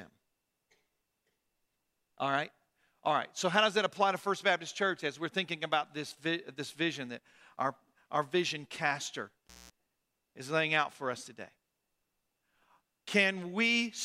them. All right? All right. So, how does that apply to First Baptist Church as we're thinking about this, vi- this vision that our, our vision caster is laying out for us today? Can we